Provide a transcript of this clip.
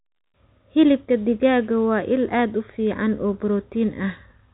Hilibka digaaga waa il aad u fiican oo borotiin ah.